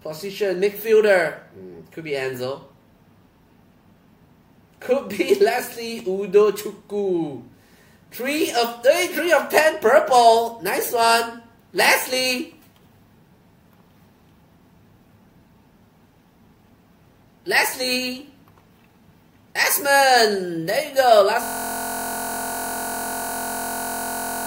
Position, midfielder. Hmm, could be Enzo. Could be Lesley Ugochukwu. Three of three, three of ten purple. Nice one. Leslie. Leslie. Esmond! There you go. Last